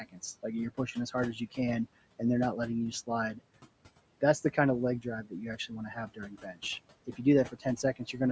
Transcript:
seconds. Like you're pushing as hard as you can and they're not letting you slide. That's the kind of leg drive that you actually want to have during bench. If you do that for 10 seconds, you're going to